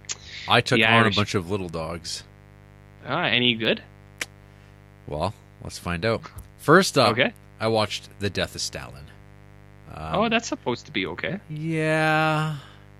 I took on Irish... a bunch of little dogs. Ah, any good? Well, let's find out. First up, okay. I watched The Death of Stalin. Oh, um, oh, that's supposed to be okay. Yeah,